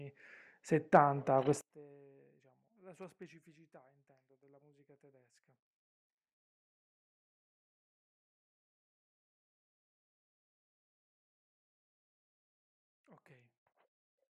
70, queste, diciamo, la sua specificità, intendo, della musica tedesca. Ok,